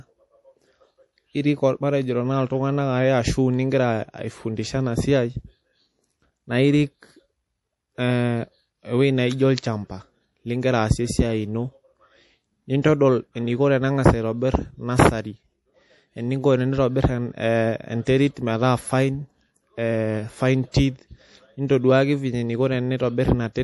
irik matejo tenaa iltunganak okuni ashu aare ingira aifundisha ena siai naa irik ee ewueji naijo olchamba, ligira aasie esiai ino , nintodol eniko tenengas aitobir nursery eniko tenitobir ee enterit metaa fine ee fine teeth ,nintoduaki venye enaiko tenitobir ina